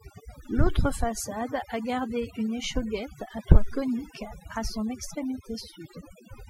L'autre façade a gardé une échauguette à toit conique à son extrémité sud.